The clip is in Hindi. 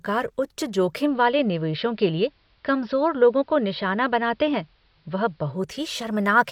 प्रकार उच्च जोखिम वाले निवेशों के लिए कमजोर लोगों को निशाना बनाते हैं वह बहुत ही शर्मनाक